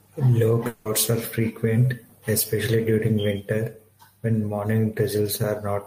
Low clouds are frequent, especially during winter, when morning drizzles are not